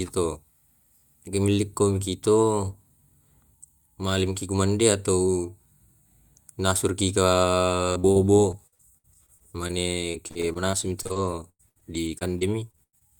to. De mu lekkong ki to male maki ku mande atau nasurki raga bobo, mane ke manasu mi to dikandemi